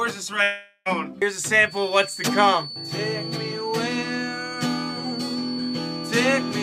just write own. Here's a sample of what's to come. Take me where, take me